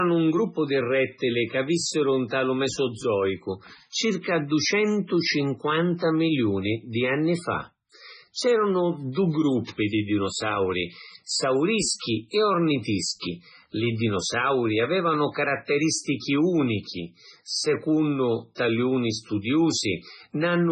‘n gruppu di rettili ca vissiru nta lu Mesozoicu, circa ducentucinquanta miliuna d’anni fa. C’eranu dù gruppi di dinosauri: saurischi e ornitischi. Li dinosauri avevanu caratteristichi unichi. Secunnu taluni studiusi n’hannu